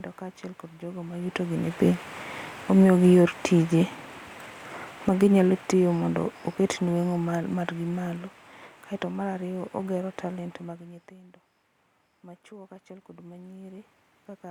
kachiel kod jogo ma yutogi ni piny, omiyogi tije maginyalo timo mondo oket nwengo margi malo. Kaito mar ariyo ogero talent mar nyithindo machuo kod ma nyiri kaka